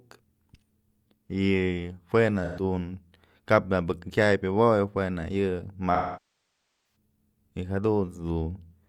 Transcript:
y jue nak dun kap mëbëk jyay poboy jue nak yë y jadun du